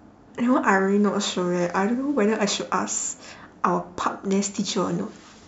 that one I really not sure eh I don't know whether I should ask our teacher or not